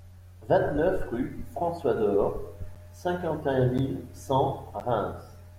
vingt-neuf rue François Dor, cinquante et un mille cent Reims